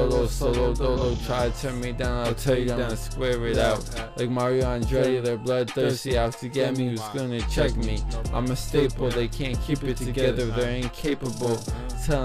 dolo, solo dolo. Try to turn me down, I'll tell you I'm gonna square it out. Like Mario Andretti, they're bloodthirsty out to get me. Who's gonna check me? I'm a staple, they can't keep it together. They're incapable, telling